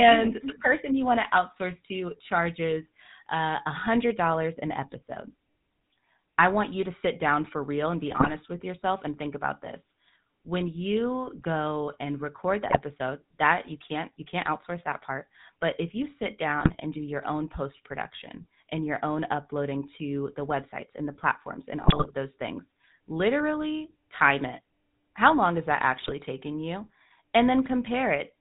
and the person you want to outsource to charges uh, $100 an episode. I want you to sit down for real and be honest with yourself and think about this when you go and record the episode that you can't you can't outsource that part but if you sit down and do your own post production and your own uploading to the websites and the platforms and all of those things literally time it how long is that actually taking you and then compare it